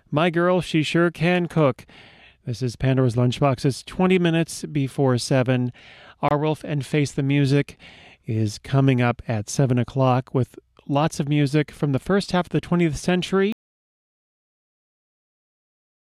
my girl, she sure can cook. This is Pandora's Lunchbox. It's 20 minutes before 7. Arwulf and Face the Music is coming up at 7 o'clock with lots of music from the first half of the 20th century